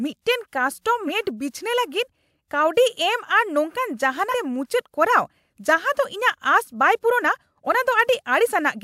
ᱢᱤᱫᱴᱟᱝ ᱠᱟᱥᱴᱚᱢᱼᱢᱮᱰ ᱵᱤᱪᱷᱱᱟᱹ ᱞᱟᱹᱜᱤᱫ ᱠᱟᱹᱣᱰᱤ ᱮᱢ ᱟᱨ ᱱᱚᱝᱠᱟᱱ ᱡᱟᱦᱟᱸᱱᱟᱜ ᱛᱮ ᱢᱩᱪᱟᱹᱫ ᱠᱚᱨᱟᱣ ᱡᱟᱦᱟ ᱫᱚ ᱤᱧᱟᱜ ᱟᱸᱥ ᱵᱟᱭ ᱯᱩᱨᱩᱱᱟ ᱚᱱᱟ ᱫᱚ ᱟᱹᱰᱤ ᱟᱹᱲᱤᱥ ᱟᱱᱟᱜ